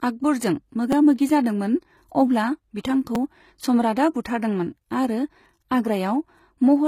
आकबरजों मोगा मोगि जादोंमोन, अब्ला बिथांखौ सम्राटआ बुथारदोंमोन आरो आग्रायाव